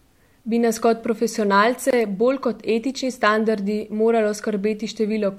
Bi nas kot profesionalce bolj kot etični standardi moralo skrbeti število